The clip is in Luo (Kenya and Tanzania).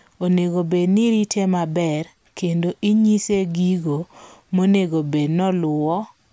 onego obedni irite maber kendo inyise gigo monego obed noluwo